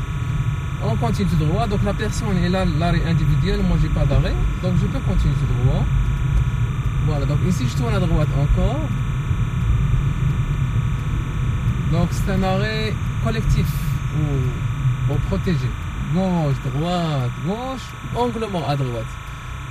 On continue droit. Donc la personne est là, l'arrêt individuel, moi j'ai pas d'arrêt. Donc je peux continuer droit. Voilà, donc ici je tourne à droite encore. Donc c'est un arrêt collectif ou, protégé. Gauche, droite, gauche, angle à droite.